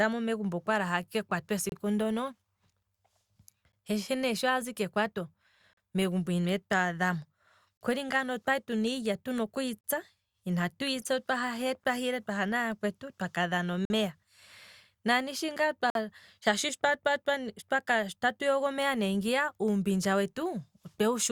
megumbo okwali aha kekwato esiku ndono, he ne sho azi kekwato, megumboine twaadhamo, okutya ngaa okwali tuna iilya tuna okuyi tsa, iilya iantu yitsa hela twahile nooyakwetu twaka dhana omeya, nani shi ngaa twa- twa- twa, shi tatu yogo omeya nee ngiya, uumbindja wetu otwewu